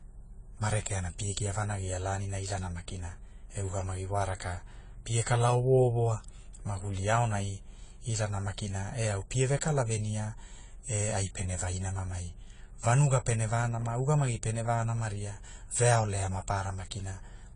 Ma rekeana pie gia vanagia lanilani irana makina, e ugamagi wa raka, pie kala owo owoa, maguli aonai, irana makina, e au pie ve kala venia, e ai pene vai namanamai, vanuga pene va nama ugamagi pene vanamaria, veaolea maparara makina